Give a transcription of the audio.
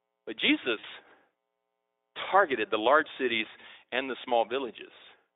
But Jesus targeted the large cities and the small villages.